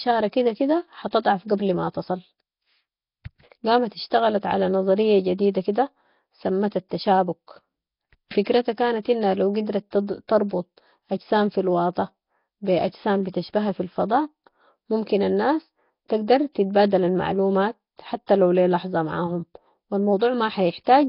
كده كده حتضعف قبل ما تصل. قامت اشتغلت على نظرية جديدة كده سمتها التشابك فكرة كانت إنها لو قدرت - تربط أجسام في الواطة بأجسام بتشبهها في الفضاء ممكن الناس تقدر تتبادل المعلومات حتى لو لي لحظة معاهم والموضوع ما حيحتاج